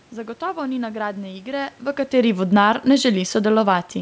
Zagotovo ni nagradne igre, v kateri vodnar ne želi sodelovati.